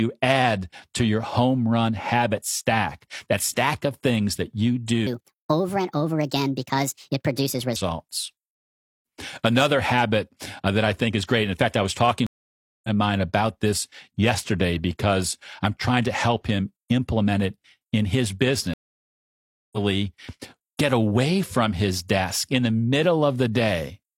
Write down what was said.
you add to your home run habit stack, that stack of things that you do over and over again because it produces results. Another habit uh, that I think is great, and in fact, I was talking of mine about this yesterday because I'm trying to help him implement it in his business, actually get away from his desk in the middle of the day.